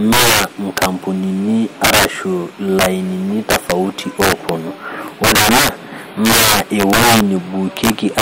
naa nkampunini arashu ilainini tofauti oopuonu, ore ena naa ewuei neibookieki